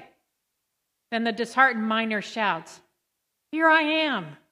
Then the disheartened miner shouts, Here I am.